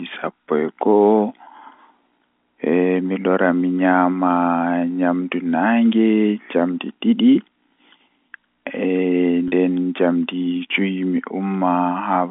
sappo e go'o eh milora mi nyama nyamdu nange njamdi didi eh nden mi umma njamdi joye haa